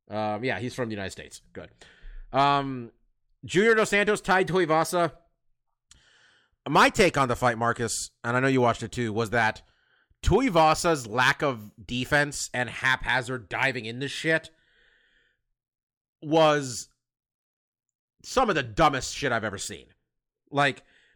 um yeah he's from the united states good um junior dos santos tuivasa my take on the fight marcus and i know you watched it too was that Tuivasa's lack of defense and haphazard diving into shit was some of the dumbest shit I've ever seen. Like,